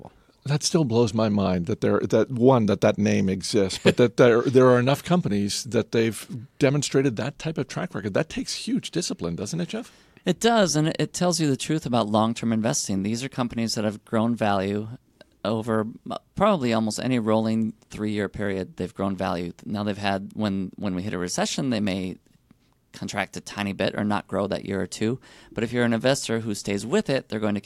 that still blows my mind that there that one that that name exists, but that there there are enough companies that they've demonstrated that type of track record. That takes huge discipline, doesn't it, Jeff? It does, and it tells you the truth about long-term investing. These are companies that have grown value over uh, probably almost any rolling three-year period. They've grown value. Now they've had when when we hit a recession, they may contract a tiny bit or not grow that year or two. But if you're an investor who stays with it, they're going to